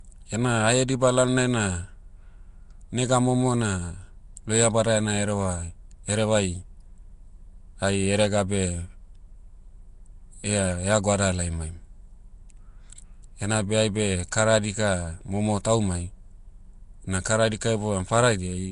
iena hahediba lalnai na, nega momo na, lohiabada ena hereva- herevai, ai eregabe, ea- ea goada laimaim. Enabe aibe kara dika momo taumai, na kara dika iboam padadiai